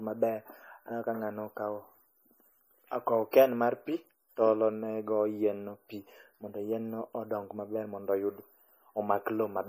maber. Aneno ka ng'ano okawo, okawo can mar pi, to oolo nego yien no pi mondo yien no odong, mondo oyud omak lowo